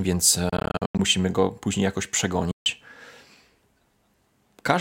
więc e, musimy go później jakoś przegonić. Każda